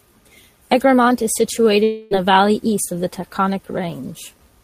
Egremont is situated a valley east of the Taconic Range.